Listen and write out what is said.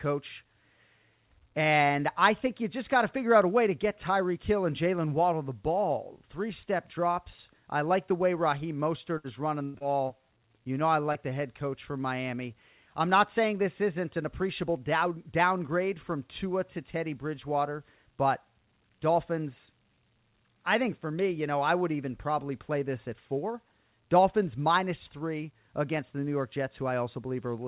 coach. And I think you just got to figure out a way to get Tyreek Hill and Jaylen Waddle the ball. Three step drops. I like the way Raheem Mostert is running the ball. You know, I like the head coach from Miami. I'm not saying this isn't an appreciable down, downgrade from Tua to Teddy Bridgewater, but Dolphins, I think for me, you know, I would even probably play this at four. Dolphins minus three against the New York Jets, who I also believe are a little